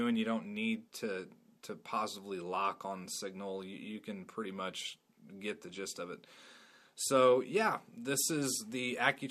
doing, you don't need to to positively lock on signal. You, you can pretty much get the gist of it. So yeah, this is the Acutrac